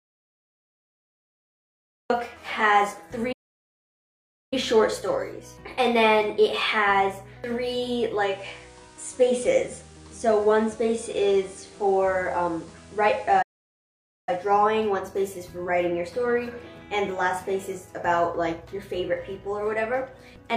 book has three short stories, and then it has three like spaces. So one space is for um, write, uh, drawing, one space is for writing your story, and the last space is about like your favorite people or whatever. And